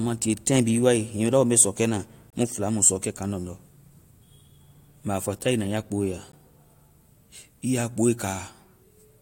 mua tiie-táai bhii wae hiŋi lɔ me sɔkɛ na, mu fla mui sɔkɛ kaŋlɔŋdɔ. Mɛ a fɔ, ta ii na ya kpoe ya. Ii ya̍ kpoe kaa.